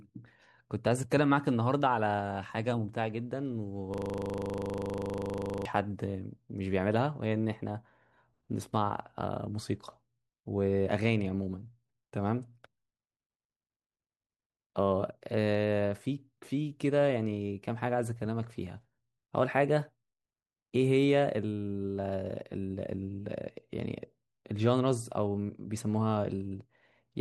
كنت عايز اتكلم معاك النهارده على حاجه ممتعه جدا وطبعا حد مش بيعملها وهي ان احنا نسمع أه، موسيقى واغاني عموما تمام اه أه، في في كده يعني كام حاجه عايز اكلمك فيها اول حاجه ايه هي ال ال ال يعني الجانرز او بيسموها